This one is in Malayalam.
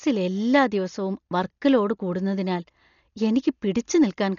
എല്ലാ ദിവസവും വർക് ലോഡ് കൂടുന്നതിനാൽ എനിക്ക് പിടിച്ചുനിൽക്കാൻ